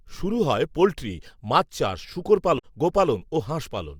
শুরু হয় পোলট্রি, মাছ চাষ, শূকর পালন, গোপালন ও, হাঁসপালন